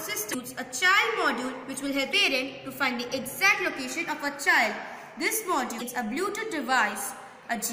system includes a child module which will help parent to find the exact location of a child. This module a Bluetooth device, a